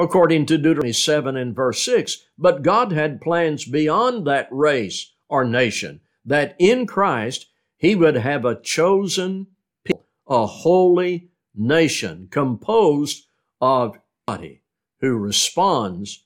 according to Deuteronomy 7 and verse 6. But God had plans beyond that race or nation, that in Christ he would have a chosen people, a holy nation composed of anybody who responds